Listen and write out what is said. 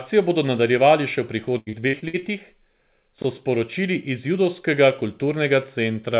akcijo bodo nadaljevali še v prihodnjih dveh letih, so sporočili iz Judovskega kulturnega centra.